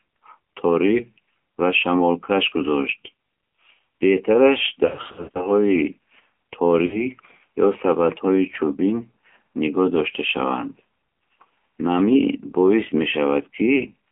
торик ва шамолкаш гузошт. Беҳтараш дар халтаҳои торӣ ё сабадҳои чӯбин нигоҳ дошта шаванд. Намӣ боис мешавад, ки